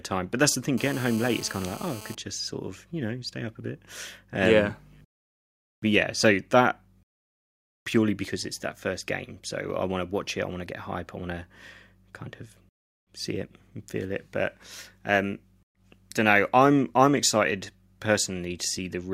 time. But that's the thing. Getting home late is kind of like oh, I could just sort of you know stay up a bit. Um, yeah. But yeah, so that purely because it's that first game. So I want to watch it. I want to get hype. I want to kind of see it and feel it. But um, don't know. I'm I'm excited personally to see the